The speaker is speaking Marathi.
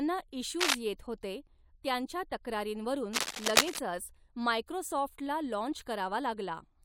इश्यूज येत होते त्यांच्या तक्रारींवरुन लगेचच मायक्रोसॉफ्ट्ला लॉन्च करावा लागला.